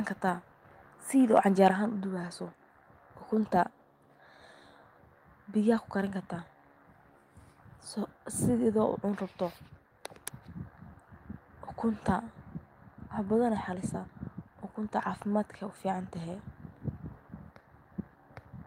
sidi canjerada uduwi, ukunta biyo kukarini sida adhigo cunii ukunta wax badan uficantahay.